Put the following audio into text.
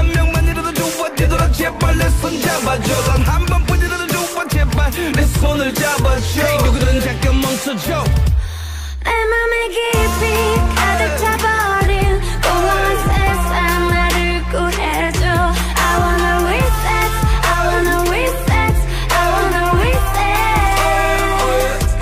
한 명만이라도 좋아 되돌아 제발 내 손 잡아줘 단한 번뿐이라도 좋아 제발 내 손을 잡아줘 hey, 누구든 잠깐 멈춰줘 내 맘에